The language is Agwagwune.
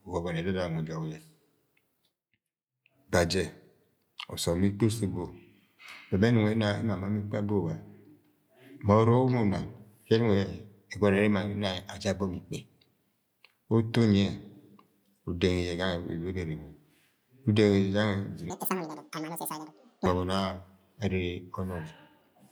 uwo boni ẹdada nwe ujog yẹ bajẹ. ọsọm ikpẹ usu ubo ma bẹ ẹnung ẹna yẹ ama mọ ikpẹ usu ubo ma bẹ enung ẹna yẹ ama mọ ikpe abo wa-a-ma ọrọk yẹ uma-ma ẹgọnọ ere mẹ ẹna yẹ aja abo mọ ikpe uto unyẹ udenyi yẹ gange ga ibẹbẹrẹ nwẹ udenyi yẹ jangẹ uzine. esa mọni ga adọn and ma nọ sẹ ẹsa yẹ ga adon nungo aboni ane ga ọnọnẹ